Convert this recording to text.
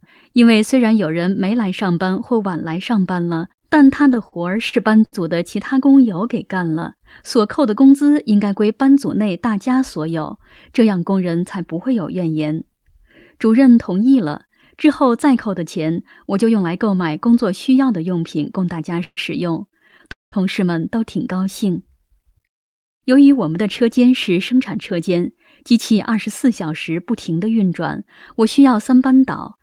因为虽然有人没来上班或晚来上班了，但他的活儿是班组的其他工友给干了，所扣的工资应该归班组内大家所有，这样工人才不会有怨言。主任同意了。之后再扣的钱，我就用来购买工作需要的用品，供大家使用。同事们都挺高兴。由于我们的车间是生产车间，机器二十四小时不停的运转，我需要三班倒。